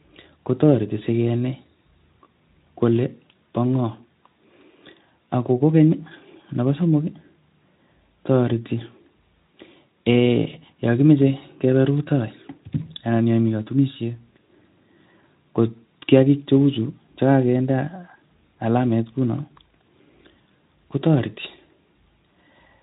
Kotoreti sikenai kole pa ng'o. Ako kokeny, nebo somok, toreti um yokimeche kebe rutoi, ana yomi katunisiet, ko kiyagik cheuchu che kakinde alamet kouno kotoreti